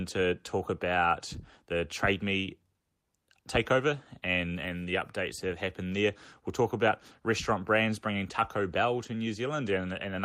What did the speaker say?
to talk about the Trade Me takeover and, and the updates that have happened there. We'll talk about restaurant brands bringing Taco Bell to New Zealand and, and an